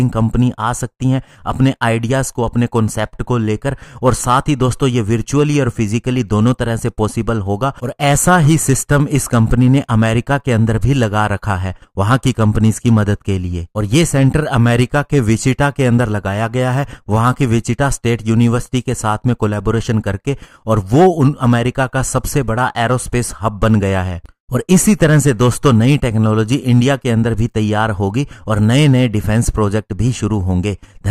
company आ सकती हैं अपने आइडियाज़ को अपने कॉन्सेप्ट को लेकर और साथ ही दोस्तों ये वर्चुअली और फिजिकली दोनों तरह से पॉसिबल होगा और ऐसा ही सिस्टम इस कंपनी ने अमेरिका के अंदर भी लगा रखा है वहां की कंपनीज की मदद के लिए और ये सेंटर अमेरिका के विचिटा के अंदर लगाया गया है वहां की विचिटा स्टेट यूनिवर्सिटी के साथ में कोलेबोरेशन करके और वो उन अमेरिका का सबसे बड़ा एरोस्पेस हब बन बन गया है और इसी तरह से दोस्तों नई टेक्नोलॉजी इंडिया के अंदर भी तैयार होगी और नए नए डिफेंस प्रोजेक्ट भी शुरू होंगे